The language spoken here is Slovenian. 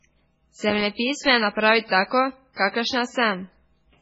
Zemljepis me je napravil tako, kakršna sem.